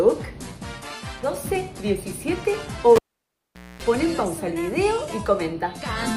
look? ¿12, 17 o Pon en pausa el video y comenta.